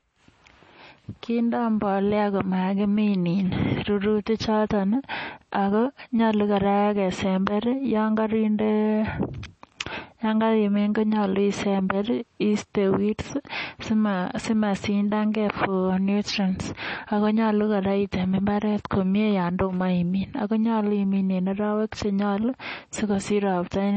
Kindoi mbolea komakimin in rururichotok, ako nyolu kora kerember yon karinde, rurutichotok. Yon karimin konyolu isember iiste weeds simasindange eng nutrients ako nyolu kora item imbaret komie yon toma imin. konyolu imin eng arawek che nyolu, sikosich ropta